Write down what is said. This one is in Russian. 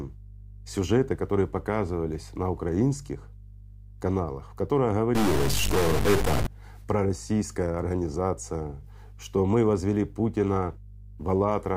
сюжеты, которые показывались на украинских каналах, в которых говорилось, что это пророссийская организация, что мы возвели Путина в Алатра,